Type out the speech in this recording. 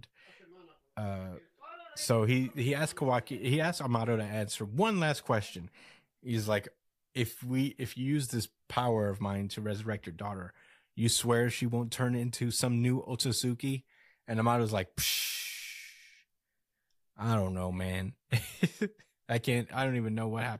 Uh, so he he asked Kawaki, he asked Amato to answer one last question. He's like, if we if you use this power of mine to resurrect your daughter, you swear she won't turn into some new Otsutsuki? And Amato's like, Psh, I don't know, man. I can't, I don't even know what